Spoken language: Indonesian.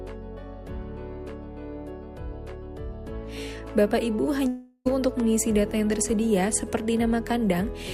Bapak Ibu hanya perlu untuk mengisi data yang tersedia seperti nama kandang